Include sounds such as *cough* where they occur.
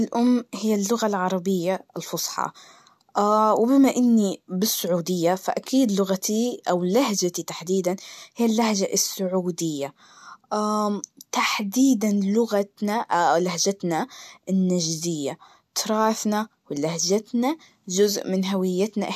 الأم هي اللغة العربية الفصحى, *hesitation* وبم إني بالسعودية, لغتي أو لهجتي تحديداً, هي اللهجة السعودية, *hesitation* تحديداً لغتنا- لهجتنا النجدية, تراثنا ولهجتنا, جزء من هويتنا